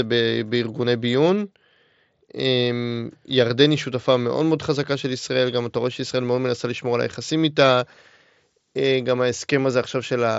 בארגוני ביון. אמ, ירדן היא שותפה מאוד מאוד חזקה של ישראל, גם אתה רואה שישראל מאוד מנסה לשמור על היחסים איתה. אה, גם ההסכם הזה עכשיו של